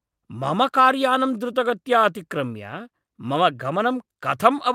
मम कार्यानम् द्रुतगत्या अतिक्रम्य मम गमनं कथम्